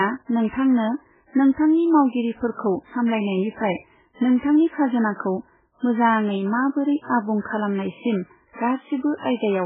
नोंथांनो नोंथांनि मावगिरिफोरखौ सामलायनायनिफ्राय नोंथांनि खाजोनाखौ मोजाङै माबोरै आबुं खालामनायसिम गासिबो आयदायाव